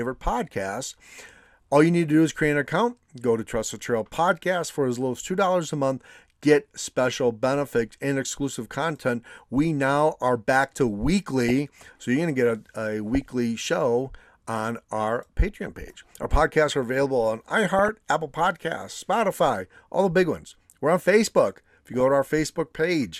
podcasts. All you need to do is create an account, go to Trust the Trail Podcast for as little as $2 a month, get special benefits and exclusive content. We now are back to weekly, so you're going to get a, a weekly show on our Patreon page. Our podcasts are available on iHeart, Apple Podcasts, Spotify, all the big ones. We're on Facebook. If you go to our Facebook page,